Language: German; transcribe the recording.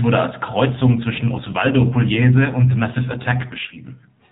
wurde als Kreuzung zwischen Osvaldo Pugliese und Massive Attack beschrieben.